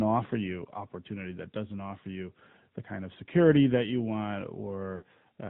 offer you opportunity, that doesn't offer you the kind of security that you want or